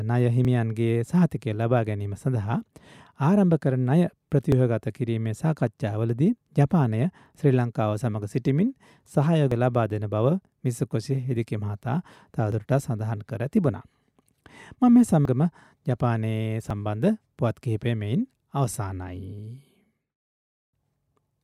ණය හිමියන්ගේ සහතිකය ලබා ගැනීම සඳහා ආරම්භ කරන අය ප්‍රතිව්‍යුහගත කිරීමේ සාකච්ඡාවලදී ජපානය ශ්‍රී ලංකාව සමඟ සිටිමින් සහයෝගය ලබා දෙන බව මිසකොසි හිදිකි මහතා තවදුරටත් සඳහන් කර තිබුණා. මම මේ සමගම ජපානයේ සම්බන්ධ පුවත් කිහිපය මෙයින් අවසානයි.